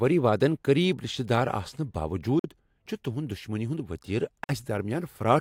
ؤری وادن قریب رِشتہٕ آسنہٕ باووٚجوٗد چھٖ تہنٛد دشمنی ہنٛد وتیرٕ اَسہِ درمیان فراٹ